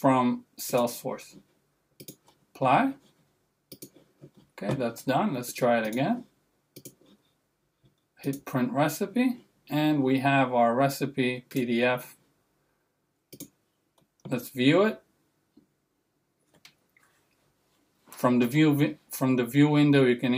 from Salesforce. Apply. Okay, that's done. Let's try it again. Hit print recipe and we have our recipe PDF. Let's view it. From the view from the view window, you can